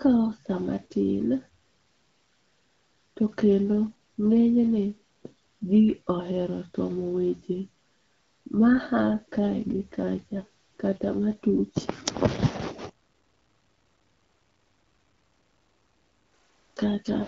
okawo saa matin to kendo ng'enyne ji ohero somo weche maya ka gi kacha kata ma tuch kata